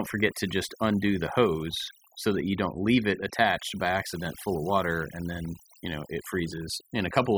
forget to just undo the hose so that you don't leave it attached by accident full of water and then you know it freezes in a couple